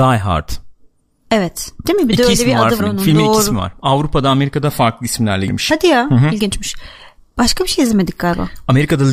Die Hard. Evet. Değil mi? Bir de İki öyle bir adı var, filmin. onun. Filmin Doğru. iki ismi var. Avrupa'da Amerika'da farklı isimlerle girmiş. Hadi ya. Hı-hı. ilginçmiş. Başka bir şey izlemedik galiba. Amerika'da